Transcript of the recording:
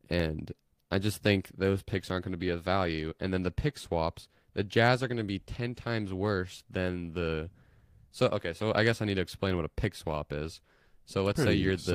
And I just think those picks aren't going to be of value. And then the pick swaps, the Jazz are going to be 10 times worse than the. So, okay, so I guess I need to explain what a pick swap is. So let's say you're the